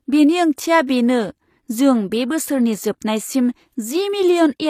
बेनि ओंथिया बेनो जों बे बोसोरनि जोबनायसिम जि मिलियन